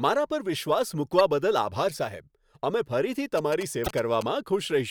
અમારા પર વિશ્વાસ મૂકવા બદલ આભાર, સાહેબ. અમે ફરીથી તમારી સેવા કરવામાં ખુશ